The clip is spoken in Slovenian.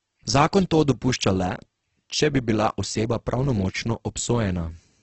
Zakon to dopušča le, če bi bila oseba pravnomočno obsojena.